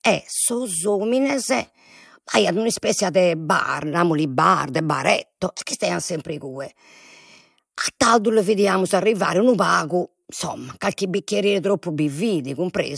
e sos omines b'aiat un'ispessia de bar, namuli bar, de baretto, e ch'istaian sempre igue. A tardu los bidiamus arrivare unu pagu, insomma, calchi bicchierinu 'e troppu bi fit, cumpresu,